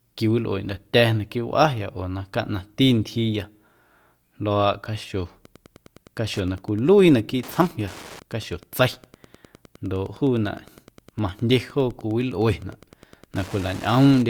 quiwilꞌueeꞌndyo̱tya̱ naquiiꞌ wꞌaya oo na caꞌnaⁿti ntyjiiya luaaꞌ caxo, caxo cwiluii naquiiꞌ tsjomya caxo tsei ndoꞌ juunaꞌ majndye joo wiwilꞌuenaꞌ na cwilañꞌoomꞌndye